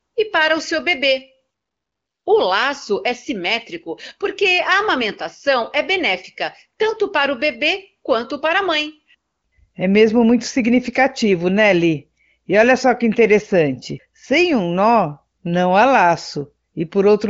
e para o seu bebê. O laço é simétrico porque a amamentação é benéfica tanto para o bebê quanto para a mãe. É mesmo muito significativo, né, Li? E olha só que interessante: sem um nó, não há laço. E por outro